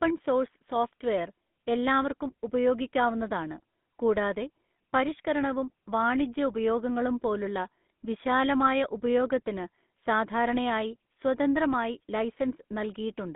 Source software എല്ലാവര്ക്കും ഉപയോഗിക്കാവുന്നതാണ് കൂടാതെ പരിഷ്‌ക്കരണവും വാണിജ്യ ഉപയോഗങ്ങളും പോലുള്ള വിശാലമായ ഉപയോഗത്തിന് സാധാരണയായി സ്വതന്ത്രമായി ലൈസൻസ് നൽകിയിട്ടുണ്ട്.